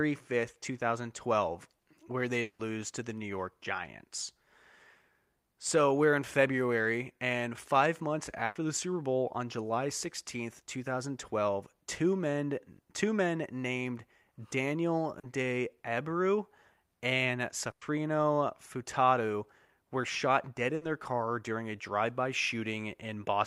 5th, 2012, where they'd lose to the New York Giants. So we're in February, and five months after the Super Bowl on July 16th, 2012, two men, two men named Daniel De Abreu and Safiro Furtado were shot dead in their car during a drive-by shooting in